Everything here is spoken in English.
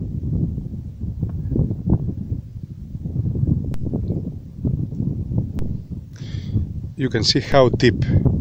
you can see how deep